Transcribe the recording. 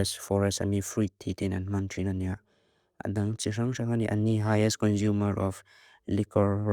forest ami, fruit ti te niya, man tree na niya. Adang tse song song ani ani highest consumer of liquor